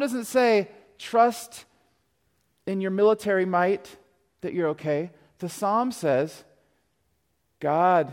doesn't say, trust in your military might that you're okay. The psalm says, God,